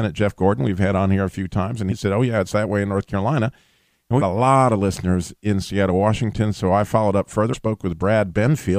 Jeff Gordon, we've had on here a few times, and he said, Oh, yeah, it's that way in North Carolina. And we a lot of listeners in Seattle, Washington. So I followed up further. spoke with Brad Benfield